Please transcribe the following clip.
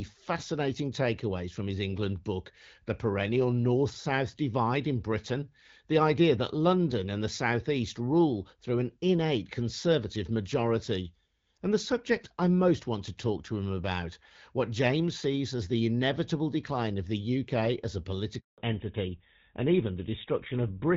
fascinating takeaways from his England book the perennial north south divide in Britain, the idea that London and the South East rule through an innate conservative majority. And the subject I most want to talk to him about, what James sees as the inevitable decline of the UK as a political entity, and even the destruction of